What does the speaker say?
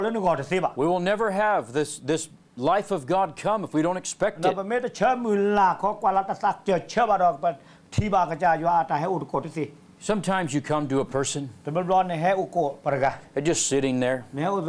်လည်းငေါ်တစေပါ We will never have this this life of God come if we don't expect it နော်မေมိုချမှုလာခေါ်ကွာလာတဆတ်ချေချပါတေันทีบากระจายว่าตาให้อุดกดสิ Sometimes you come to a person. They're just sitting there.